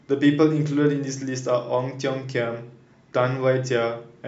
the people included in this list are Ong Tiong Khiam Tam Wai Jia